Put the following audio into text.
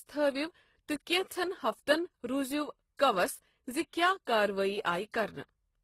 تھٲوِو تہٕ كینژن ہفتن روٗزِیو كَوَس زِ كیاہ كاروٲیی آیہ كرنہٕ ۔